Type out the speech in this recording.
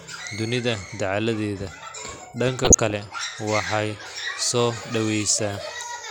dunida dacaladeeda. Dhanka kale, waxay soo dhaweysaa